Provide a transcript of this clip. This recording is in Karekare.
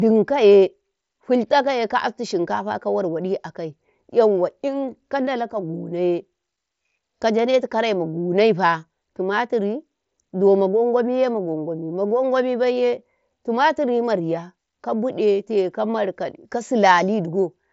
dim kaye, fultakaye kastu shinkafa ka warwadi akai, yauwa, inka Ndala ka gunoye, kajanetu kare ma magwangoni, magwangoni baiye timatiri ma riya ka bidete ka marka ka silali digo.